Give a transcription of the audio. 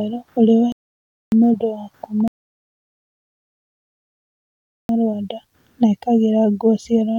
mwerũũrĩa mũndũwa kuuma Rwanda na ekagĩra nguo cia